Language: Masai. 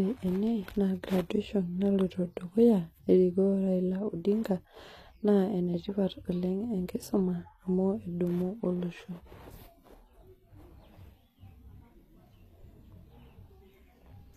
than 15 minutes